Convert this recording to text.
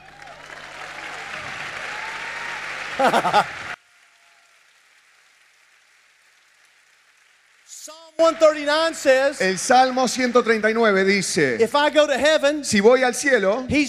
El Salmo 139 dice, si voy al cielo,